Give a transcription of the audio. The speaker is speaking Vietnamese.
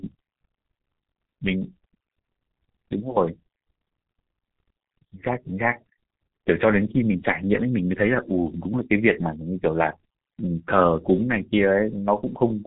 mình đúng rồi chính xác chính xác kiểu cho đến khi mình trải nghiệm ấy mình mới thấy là ừ đúng là cái việc mà như kiểu là ừ, thờ cúng này kia ấy nó cũng không